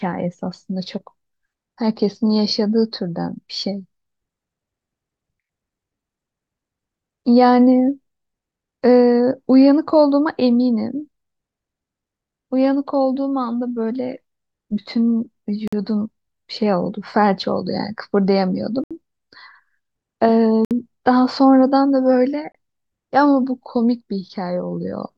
hikayesi aslında çok herkesin yaşadığı türden bir şey. Yani e, uyanık olduğuma eminim. Uyanık olduğum anda böyle bütün vücudum şey oldu, felç oldu yani kıpırdayamıyordum. E, daha sonradan da böyle ya ama bu komik bir hikaye oluyor